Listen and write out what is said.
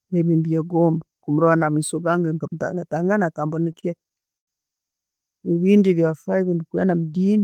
ebyo nembyegomba kumurora na'maiso gange nka mutangatangana aka mbonekera. Ebindi ebya faayo bendikwenda omudiini,